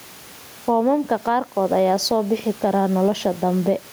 Foomamka qaarkood ayaa soo bixi kara nolosha dambe.